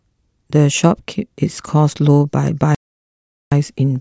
the shop keeps its costs low by buying supplies in